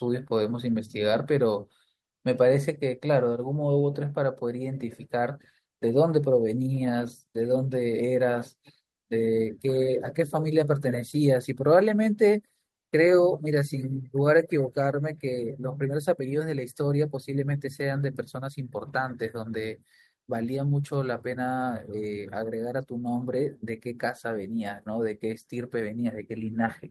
estudios podemos investigar, pero... Me parece que, claro, de algún modo u otro es para poder identificar de dónde provenías, de dónde eras, de qué, a qué familia pertenecías. Y probablemente, creo, mira, sin lugar a equivocarme, que los primeros apellidos de la historia posiblemente sean de personas importantes, donde valía mucho la pena eh, agregar a tu nombre de qué casa venías, ¿no? De qué estirpe venías, de qué linaje.